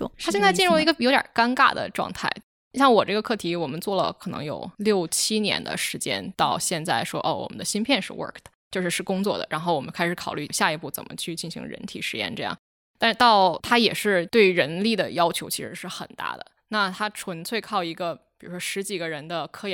种。它现在进入一个有点尴尬的状态。像我这个课题，我们做了可能有六七年的时间，到现在说哦，我们的芯片是 worked，就是是工作的。然后我们开始考虑下一步怎么去进行人体实验这样，但到它也是对人力的要求其实是很大的。那它纯粹靠一个，比如说十几个人的科